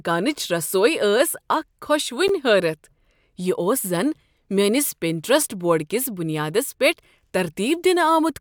مکانٕچہِ رسویہ ٲس اکھ خوشوٕنۍ حٲرتھ ۔ یہ اوس زن میٲنس پنٹیرسٹ بورڈ کس بنیادس پیٹھ ترتیب دِنہٕ آمت